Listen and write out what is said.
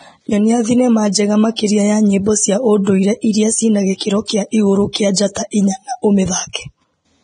Nyonia thinema njega makĩria ya nyĩmbo cia ũndũire iria cina gĩkĩro kĩa igũrũ kĩa njata inya na ũmĩthake.